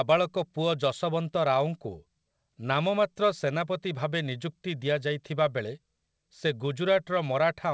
ନାବାଳକ ପୁଅ ଯଶବନ୍ତ ରାଓଙ୍କୁ ନାମମାତ୍ର ସେନାପତି ଭାବେ ନିଯୁକ୍ତି ଦିଆଯାଇଥିବା ବେଳେ ସେ ଗୁଜରାଟର ମରାଠା